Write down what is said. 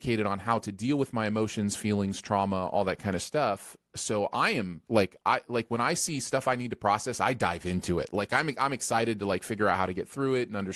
educated on how to deal with my emotions, feelings, trauma, all that kind of stuff. So I am like, I like when I see stuff I need to process, I dive into it. Like, I'm I'm excited to like figure out how to get through it and